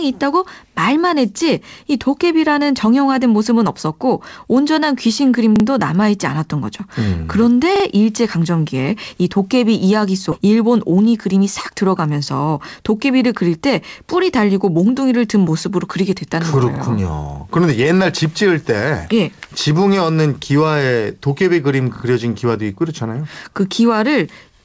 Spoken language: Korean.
있다고 말만 했지 이 도깨비라는 정형화된 모습은 없었고 온전한 귀신 그림도 남아 있지 않았던 거죠. 음. 그런데 일제 강점기에 이 도깨비 이야기 속에 일본 오니 그림이 싹 들어가면서 도깨비를 그릴 때 뿔이 달리고 몽둥이를 든 모습으로 그리게 됐다는 그렇군요. 거예요. 그런데 옛날 집 지을 때 예. 지붕에 얹는 기와에 도깨비 그림 그려진 기와도 있고 그렇잖아요. 그 기와를